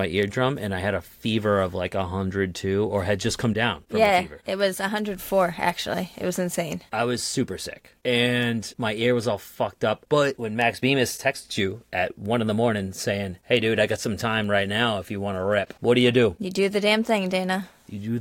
eardrum and I had a fever of like 102 or had just come down from yeah, a fever. It was 104, actually. It was insane. I was super sick and my ear was all fucked up. But when Max Bemis texts you at one in the morning saying, Hey, dude, I got some time right now if you want to rip, what do you do? You do the damn thing, Dana. You do